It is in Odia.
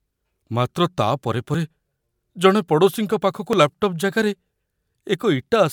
ମାତ୍ର ତା' ପରେ ପରେ ଜଣେ ପଡ଼ୋଶୀଙ୍କ ପାଖକୁ ଲାପ୍‌ଟପ୍‌‌ ଜାଗାରେ ଏକ ଇଟା